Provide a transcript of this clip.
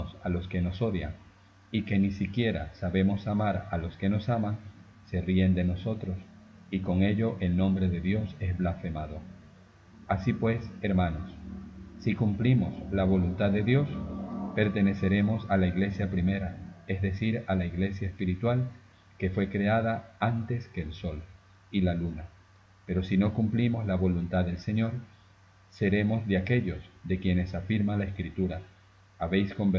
a los que nos odian y que ni siquiera sabemos amar a los que nos aman, se ríen de nosotros y con ello el nombre de Dios es blasfemado. Así pues, hermanos, si cumplimos la voluntad de Dios, perteneceremos a la iglesia primera, es decir, a la iglesia espiritual que fue creada antes que el sol y la luna. Pero si no cumplimos la voluntad del Señor, seremos de aquellos de quienes afirma la Escritura, habéis